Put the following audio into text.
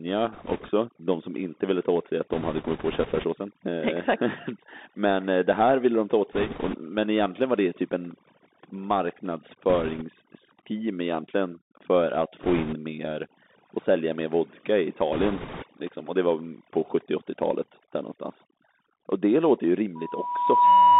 också. De som inte ville ta åt sig att de hade kommit på köttfärssåsen. Eh, Exakt. men eh, det här ville de ta åt sig. Men egentligen var det typ en marknadsföringsskim egentligen för att få in mer och sälja mer vodka i Italien. Liksom. Och det var på 70-80-talet där någonstans. Och det låter ju rimligt också,